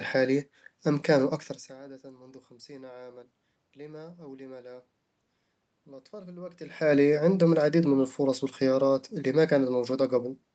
الحالي، أم كانوا أكثر سعادة منذ خمسين عامًا؟ لِمَ أو لِمَ لا؟ الأطفال في الوقت الحالي عندهم العديد من الفرص والخيارات اللي كانت ما موجودة قبل،